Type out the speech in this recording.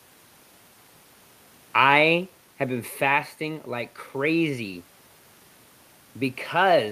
I have been fasting like crazy because